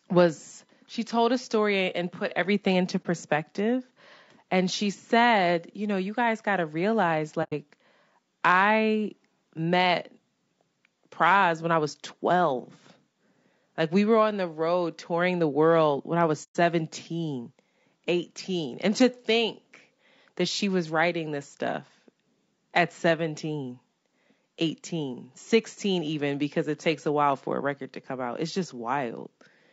was, she told a story and put everything into perspective. And she said, you know, you guys got to realize like I met Pras when I was 12. Like we were on the road touring the world when I was 17, 18. And to think that she was writing this stuff at 17. 18, 16 even because it takes a while for a record to come out. It's just wild.